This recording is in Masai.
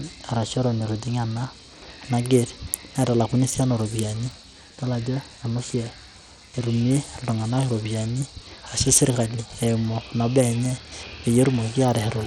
arashu eton itu ijing ena gate naitalakuni esiana ooropiyiani. Idol ajo ene oshi etumie iltunganak iropiyani ashu serkali eimu kuna baa enye, peyie etumoki aateshet